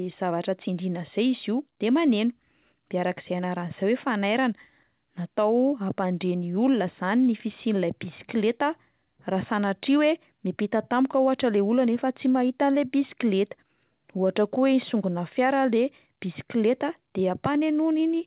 zavatra tsindriana zay izy io de maneno, de arak'izay anarany izay hoe fanairana, natao hampandre ny olona zany ny fisian'lay bisikleta raha sanatria hoe miampita tampoka ohatra le olona nefa tsy mahita an'le bisikleta, ohatra koa hoe hisongona fiara le bisikleta de ampanenoiny iny